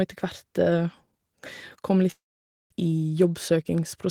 etter hvert komme jobbsøkingsprosess.